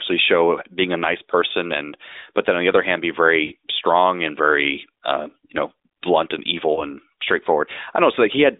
actually show being a nice person. And but then on the other hand, be very strong and very uh, you know blunt and evil and straightforward. I don't know. So that he had